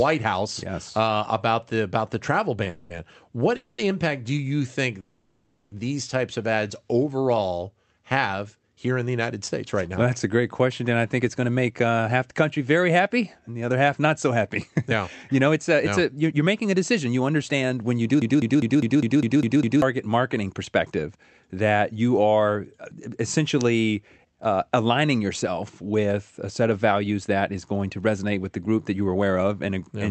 White House yes. uh, about the about the travel ban. What impact do you think these types of ads overall have? here in the United States right now? Well, that's a great question, and I think it's going to make uh, half the country very happy and the other half not so happy. yeah, you know, it's a, uh, it's yeah. a you're making a decision. You understand when you do target marketing perspective that you are uh, essentially uh, aligning yourself with a set of values that is going to resonate with the group that you are aware of and, a, yeah.